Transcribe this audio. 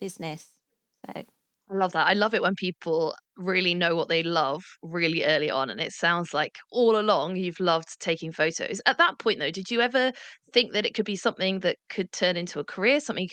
business. So. I love that. I love it when people really know what they love really early on. And it sounds like all along you've loved taking photos. At that point, though, did you ever think that it could be something that could turn into a career, something you